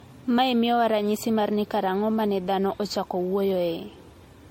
Mae miyowa ranyisi mar ni karang`o ma ne dhano ochako wuoyoe.